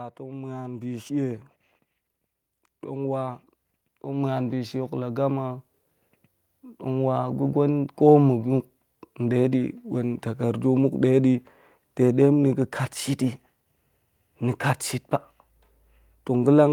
tong muan bishe tong wa tong muan bishe hok la gama tong wa ga̱ gwen ko mma̱ nɗedi, gwen takardu muk nɗedi de de ni ga̱ katshiti ni kat shit ba tong ga̱ lang